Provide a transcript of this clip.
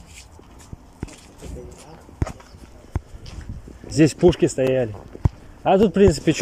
Здесь пушки стояли. А тут, в принципе, что